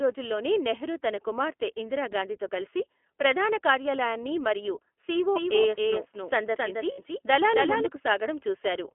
రోజుల్లోనే నెహ్రూ తన కుమార్తె ఇందిరాగాంధీతో కలిసి ప్రధాన కార్యాలయాన్ని మరియు సిఓఏఎస్ ను సందర్శించి దళాలు ముందుకు సాగడం చూశారు.